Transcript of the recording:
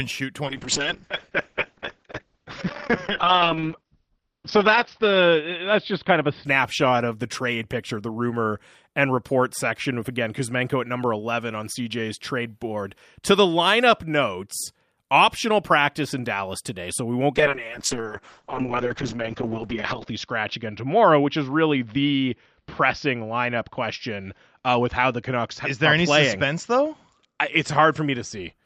shoot 20%? um so that's the that's just kind of a snapshot of the trade picture, the rumor and report section with again Kuzmenko at number 11 on CJ's trade board. To the lineup notes, optional practice in Dallas today, so we won't get an answer on whether Kuzmenko will be a healthy scratch again tomorrow, which is really the pressing lineup question uh, with how the Canucks. Is there any playing. suspense though? it's hard for me to see